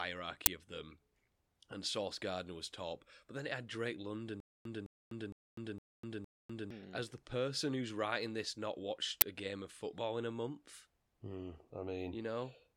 hierarchy of them. And Sauce Gardner was top, but then it had Drake London hmm. as the person who's writing this, not watched a game of football in a month. Hmm, I mean, you know,